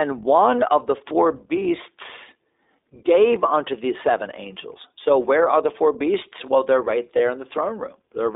And one of the four beasts gave unto these seven angels. So, where are the four beasts? Well, they're right there in the throne room. They're